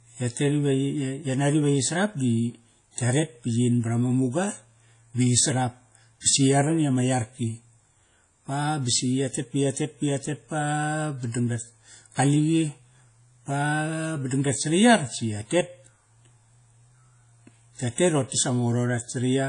yatet ive yi, ya yanari ve yi sarap di yi, yaret pa yin brama muga ba yi sarap. Basi yaran i ama yarki. Ba basi yatet pa yatet, pa yatet pa ba dang dat, kaliqi pa ba dang dat sariyar si yatet. Ya tet i roqote sama qarot at sariyar